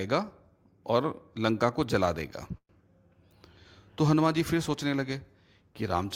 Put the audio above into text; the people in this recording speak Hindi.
आएगा और लंका को जला देगा तो हनुमान जी फिर सोचने लगे कि रामचंद्र